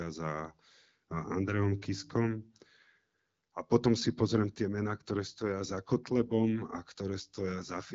za Andreom Kiskom, a potom si pozriem tie mená, ktoré stoja za Kotlebom a ktoré stoja za